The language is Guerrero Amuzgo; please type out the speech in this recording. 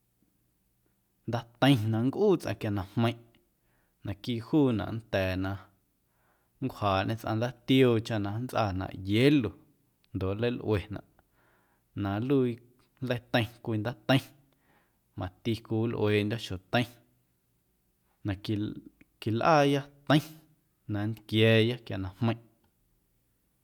ndaateiⁿ na nncꞌuu tsꞌaⁿ quia na jmeiⁿꞌ, naquiiꞌ juunaꞌ nnda̱a̱ na nncwjaaꞌñe tsꞌaⁿ ndaatioo chaꞌ na nntsꞌaanaꞌ hielo ndoꞌ nleilꞌuenaꞌ na nluii nleiteiⁿ cwii ndaateiⁿ, mati cwiwilꞌueeꞌndyo̱ xjoteiⁿ na qui quilꞌaaya teiⁿ na nntquia̱a̱ya quia na jmeiⁿꞌ.